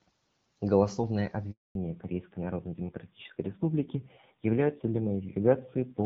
Голословные обвинения Корейской Народно-Демократической Республики являются для моей делегации